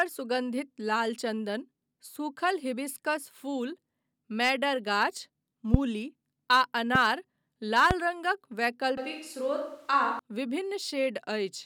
सुगंधित लाल चन्दन, सूखल हिबिस्कस फूल, मैडर गाछ, मूली, आ अनार लाल रङ्गक वैकल्पिक स्रोत आ विभिन्न शेड अछि।